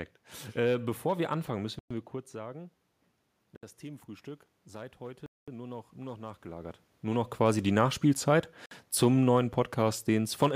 Äh, bevor wir anfangen, müssen wir kurz sagen, das Themenfrühstück seit heute nur noch, nur noch nachgelagert. Nur noch quasi die Nachspielzeit zum neuen Podcast, den es von